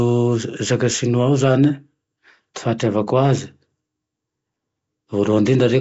Io resaky sinoa io zane e, ty fahatreavako aze voalohany indrindra aloha